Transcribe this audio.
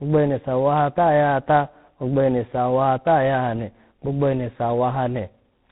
gbogbo ene sawahata ayahayata, gbogbo ene sawahata ayahane. bo ene sawahane.